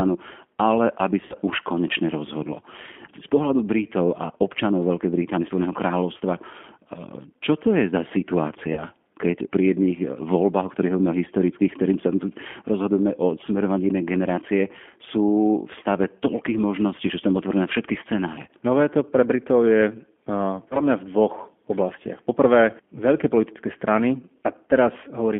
ale aby sa už konečne rozhodlo. Z pohľadu Britov a občanov Veľkej Británie, Spodného kráľovstva, e, čo to je za situácia, keď pri jedných voľbách, ktoré ktorých hovoríme historických, ktorým sa rozhodujeme o smerovaní jednej generácie, sú v stave toľkých možností, že sú tam otvorené všetky scenáre. Nové to pre Britov je uh, mňa v dvoch oblastiach. Poprvé, veľké politické strany, a teraz hovorím